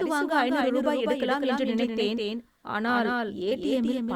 பரிசு வாங்க ஐநூறு ரூபாய் எடுக்கலாம் என்று நினைத்தேன், ஆனால் ஏடிஎம்மில்